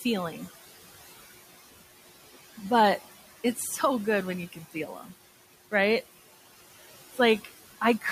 feeling. But it's so good when you can feel him, right? It's like I